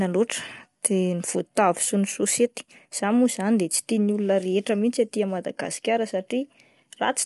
loatra de ny voatavo sy ny sosety, izany moa zany de tsy tian'ny olona rehetra mihintsy aty Madagasikara satria ratsy